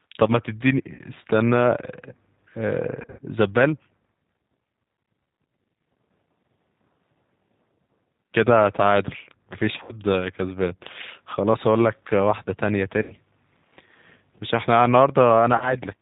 طب ما تديني استنى آه، زبال كده تعادل مفيش حد كسبان خلاص اقول لك واحدة تانية تاني مش احنا النهاردة انا قاعد لك